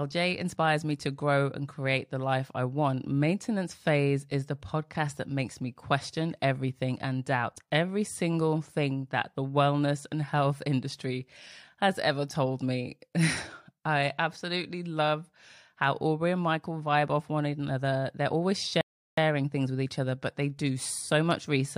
Jay inspires me to grow and create the life I want, Maintenance Phase is the podcast that makes me question everything and doubt every single thing that the wellness and health industry has ever told me. I absolutely love how Aubrey and Michael vibe off one another. They're always sharing things with each other, but they do so much